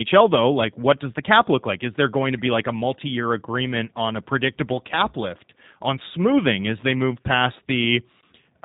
NHL though, like what does the cap look like? Is there going to be like a multi-year agreement on a predictable cap lift on smoothing as they move past the